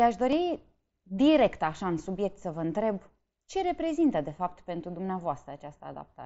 aș dori direct așa în subiect să vă întreb ce reprezintă, de fapt, pentru dumneavoastră această adaptare